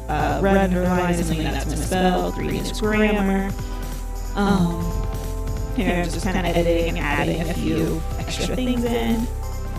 uh, red underline is something that's misspelled, green is grammar. Um, here I'm just kind of editing and adding a few extra things in.